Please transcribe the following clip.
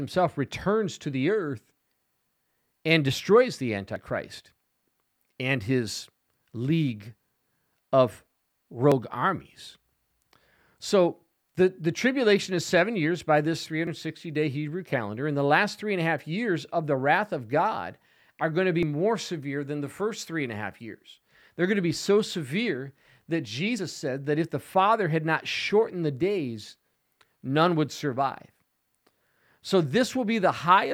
himself returns to the earth and destroys the Antichrist and his league of rogue armies. So the, the tribulation is seven years by this 360 day Hebrew calendar, and the last three and a half years of the wrath of God are going to be more severe than the first three and a half years. They're going to be so severe that Jesus said that if the Father had not shortened the days, none would survive. So, this will be the highest